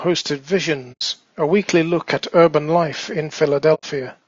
hosted "Visions", a weekly look at urban life in Philadelphia.